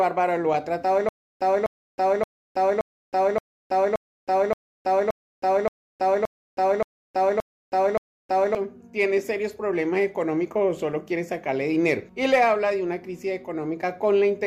Bárbara lo ha tratado de lo visto, tiene serios problemas económicos o solo quiere sacarle dinero. Y le habla de una crisis económica con la